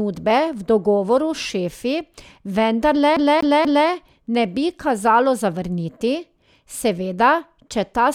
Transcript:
ponudbe v dogovoru s šefi vendarle ne bi kazalo zavrniti, seveda, če ta